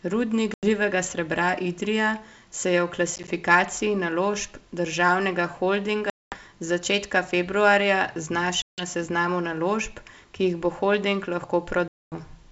Rudnik živega srebra Idrija se je v klasifikaciji naložb državnega holdinga z začetka februarja znašel seznamu naložb, ki jih bo holding lahko prodal.